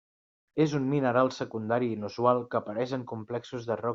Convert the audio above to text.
És un mineral secundari inusual que apareix en complexos de